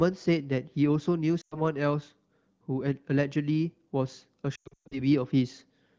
said that he also knew someone else who allegedly was a sugar baby of his